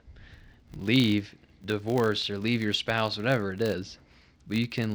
leave, divorce, or leave your spouse, whatever it is, but you can